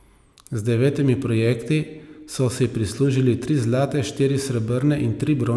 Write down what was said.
Z devetimi projekti so si prislužili tri zlate, štiri srebrne in tri